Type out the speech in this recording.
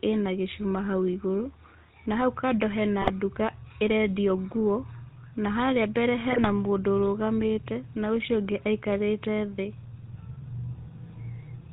ĩna gĩcuma hau igũrũ, na hau kando hena nduka ĩrendio nguo, na harĩa mbere hena mũndũ ũrũgamĩte na ũcio ũngĩ aikarĩte thĩ.